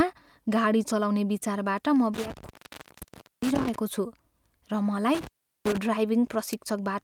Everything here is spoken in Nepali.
गाडी चलाउने विचारबाट म छु, र मलाई ड्राइभिङ प्रशिक्षकबाट